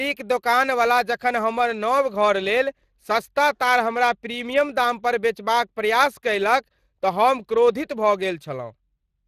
दोकानवला जखन हमर नव घरलेल सस्ता तार हमरा प्रीमियम दामपर बेचबाक प्रयास कयलक तँ हम क्रोधित भऽ गेल छलहुँ ।